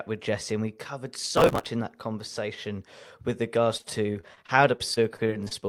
with Jessie. And we covered so much in that conversation with regards to how to pursue a career in the sports